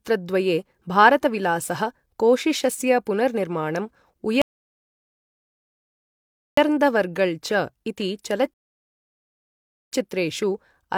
भारतविलासः, कोशिशस्य पुनर्निर्माणं उयर्न्धवर्गळ् च इति चलच्चित्रेषु